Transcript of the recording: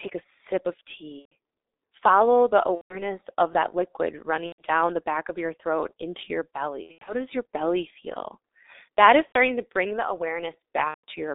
take a sip of tea? Follow the awareness of that liquid running down the back of your throat into your belly. How does your belly feel? That is starting to bring the awareness back to your